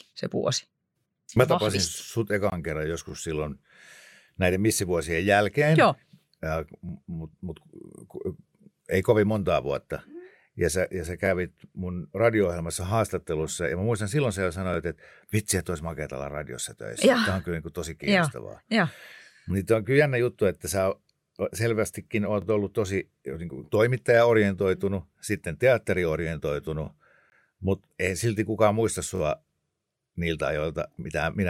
se vuosi. Mä siis tapasin vahvist. sut ekan kerran joskus silloin näiden missivuosien jälkeen. Mutta mut, ei kovin montaa vuotta. Mm-hmm. Ja sä, ja sä kävit mun radio-ohjelmassa haastattelussa, ja mä muistan silloin sä jo sanoit, että vitsi, että olisi makea olla radiossa töissä. Ja. Tämä on kyllä niinku niin kuin tosi kiinnostavaa. Ja. Ja. Niin on kyllä jännä juttu, että sä selvästikin oot ollut tosi niin kuin toimittajaorientoitunut, sitten teatteriorientoitunut, mutta ei silti kukaan muista sua niiltä ajoilta mitään minä